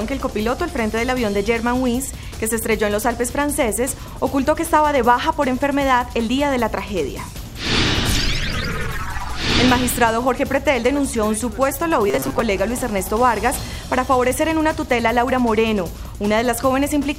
que el copiloto al frente del avión de Germanwings, que se estrelló en los Alpes franceses, ocultó que estaba de baja por enfermedad el día de la tragedia. El magistrado Jorge Pretel denunció un supuesto lobby de su colega Luis Ernesto Vargas para favorecer en una tutela a Laura Moreno, una de las jóvenes